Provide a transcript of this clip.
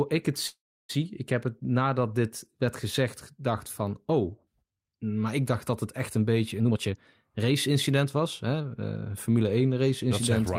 ik het zie, ik heb het nadat dit werd gezegd gedacht van... Oh, maar ik dacht dat het echt een beetje een noemertje race-incident was. Hè? Eh, Formule 1 race-incident. Dat